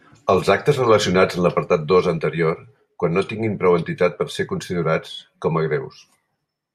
Els actes relacionats en l'apartat dos anterior, quan no tinguin prou entitat per ser considerats com a greus.